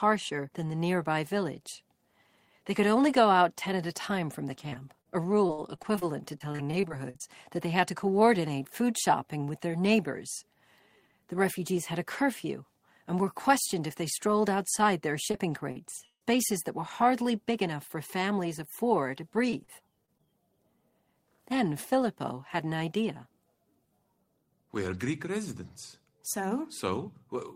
harsher than the nearby village. They could only go out 10 at a time from the camp, a rule equivalent to telling neighborhoods that they had to coordinate food shopping with their neighbors. The refugees had a curfew and were questioned if they strolled outside their shipping crates, spaces that were hardly big enough for families of four to breathe. Then Filippo had an idea. We're Greek residents. So? So,